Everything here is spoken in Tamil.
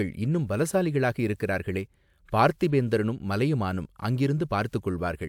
இன்னும் பலசாலிகளாக இருக்கிறார்களே பார்த்திபேந்திரனும் மலையமானும் அங்கிருந்து பார்த்துக் கொள்வார்கள்.